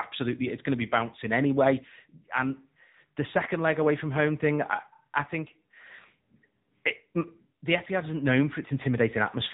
absolutely it's going to be bouncing anyway. And the second leg away from home thing, I, I think it, the Etihad isn't known for its intimidating atmosphere.